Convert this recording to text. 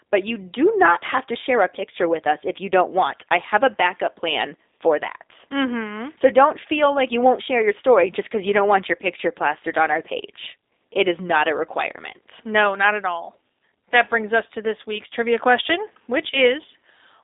but you do not have to share a picture with us if you don't want. I have a backup plan for that. Mm-hmm. So don't feel like you won't share your story just because you don't want your picture plastered on our page. It is not a requirement. No, not at all. That brings us to this week's trivia question, which is